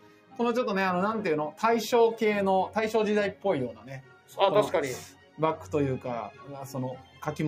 このちょっとねあのなんていうの大正系の大正時代っぽいようなねあ確かにバッグというかその書き